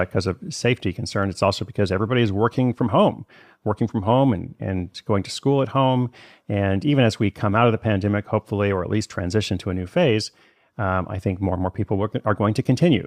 because uh, of safety concerns; it's also because everybody is working from home working from home and, and going to school at home. And even as we come out of the pandemic, hopefully, or at least transition to a new phase, um, I think more and more people work, are going to continue,